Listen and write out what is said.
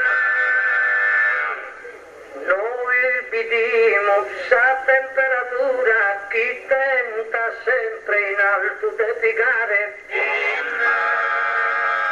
dividimo sa temperatura chi tenta sempre in alto de picare